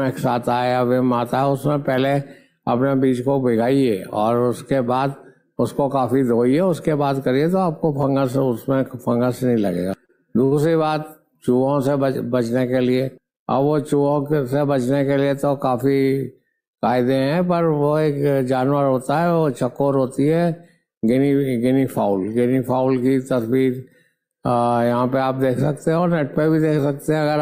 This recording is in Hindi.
डोमैक्स आता है अब एम आता है उसमें पहले अपने बीज को भिगाइए और उसके बाद उसको काफ़ी धोइए उसके बाद करिए तो आपको फंगस उसमें फंगस नहीं लगेगा दूसरी बात चूहों से बच बचने के लिए अब वो चूहों से बचने के लिए तो काफ़ी कायदे हैं पर वो एक जानवर होता है वो चकोर होती है गिनी गिनी फाउल गिनी फाउल की तस्वीर यहाँ पे आप देख सकते हैं और नेट पे भी देख सकते हैं अगर